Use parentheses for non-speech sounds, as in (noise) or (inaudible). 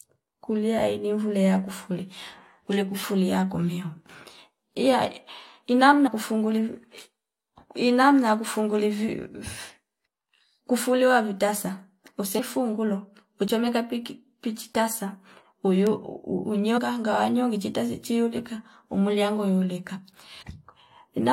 Kulia anivule yakufuli kule kufuliwa kufulia yakumio iya inamna akufunguli (hesitation) kufuliwa vitasa usendi fungulo uchomeka piki pichi tasa uyo unyonga ngawa nyongi chita chiulika umwilia yamueleka.